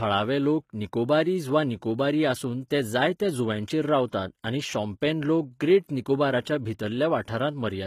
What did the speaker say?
थळावे लोक निकोबारीज वा निकोबारी आसून ते जायत्या जुंव्यांचेर रावतात आनी शोम्पेन लोक ग्रेट निकोबाराच्या भितरल्या वाठारांत मर्यादीत